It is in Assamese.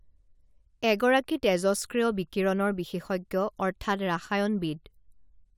এগৰাকী তেজষ্ক্ৰিয় বিকিৰণৰ বিশেষজ্ঞ অৰ্থাৎ ৰাসায়নবিদ